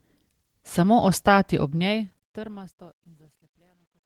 Samo ostati ob njej, trmasto in zaslepljeno kot